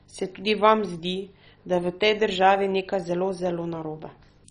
Se tudi vam zdi, da je v tej državi nekaj zelo zelo narobe?